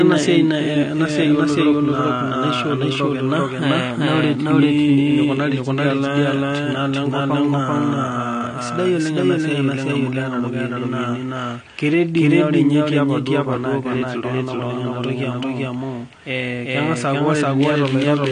ana na ena siai oo lotorok ena, naa ore tenii eneikunari teidie aalo enkopang naa esiadai oleng ena siai oleng amu keata iropiyiani, naa keredi ore ninye apa etii apa duo naa keret ltunganak oleng enatoki amuu keng'as aaku ore tinieta